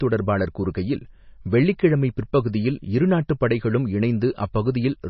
தொடர்பாளர் கூறுகையில், வெள்ளிக்கிழமை பிற்பகுதியில் இரு நாட்டுப் படைகளும் இணைந்து அப்பகுதியில்